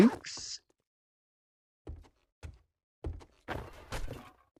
dukes.